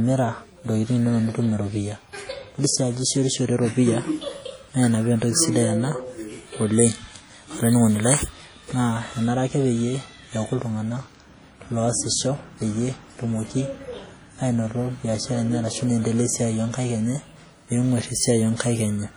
atimira intokitin inonok nitum eropia. Idol si ajo ishetishore eropia naa ina paa etoki sidai ena oleng olaininingoni lai naa anare ake pee eaku iltunganak losisho pee etumoki ainoto biashara enye anaa pee edeleya wee siai onkaik enye nenguar esiai onkaik enye